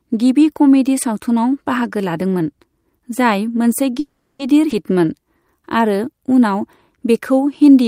गिबि कमेदि सावथुनाव बाहागो लादोंमोन, जाय मोनसे गिदिर हिटमोन, आरो उनाव बेखौ हिन्दीआव